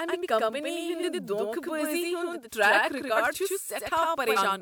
امہ کمپنی ہنٛدِ دھوکہٕ بٲزی ہُند ٹریک ریکارڈ چھ سیٹھاہ پریشان